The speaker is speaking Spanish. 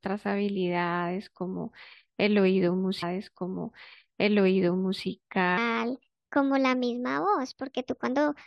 otras habilidades como el oído musical, como la misma voz, porque tú cuando